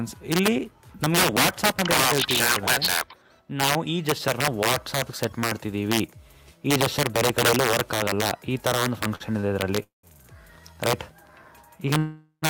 ಇಲ್ಲಿ ನಮಗೆ ವಾಟ್ಸಾಪ್ ಅಂತ ಹೇಳ್ತೀವಿ ನಾವು ಈ ಜಸ್ಟರ್ನ ವಾಟ್ಸಾಪ್ಗೆ ಸೆಟ್ ಮಾಡ್ತಿದ್ದೀವಿ ಈ ಜೆಸ್ಟರ್ ಬೇರೆ ಕಡೆಯಲ್ಲೂ ವರ್ಕ್ ಆಗಲ್ಲ ಈ ಥರ ಒಂದು ಫಂಕ್ಷನ್ ಇದೆ ಇದರಲ್ಲಿ ರೈಟ್ ಈಗ